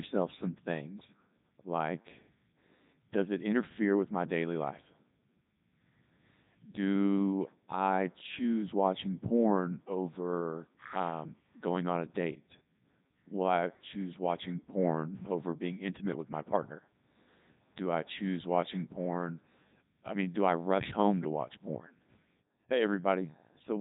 yourself some things like, does it interfere with my daily life? Do I choose watching porn over um, going on a date? Will I choose watching porn over being intimate with my partner? Do I choose watching porn? I mean, do I rush home to watch porn? Hey, everybody. So,